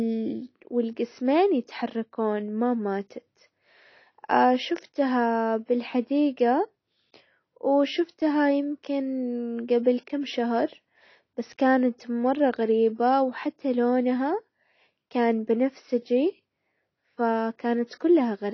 والقسمين يتحركون ما ماتت، شفتها بالحديقة، وشفتها يمكن قبل كم شهر بس كانت مرة غريبة، وحتى لونها كان بنفسجي، فكانت كلها